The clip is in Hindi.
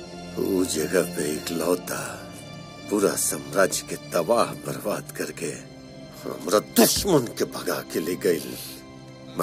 वो जगह पे इकलौता पूरा साम्राज्य के तबाह बर्बाद करके हमरा दुश्मन के भगा के ले गई